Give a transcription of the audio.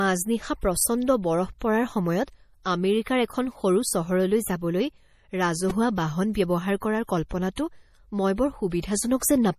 মাজনিশা প্ৰচণ্ড বৰফ পৰাৰ সময়ত আমেৰিকাৰ এখন সৰু চহৰলৈ যাবলৈ ৰাজহুৱা বাহন ব্যৱহাৰ কৰাৰ কল্পনাটো মই বৰ সুবিধাজনক যেন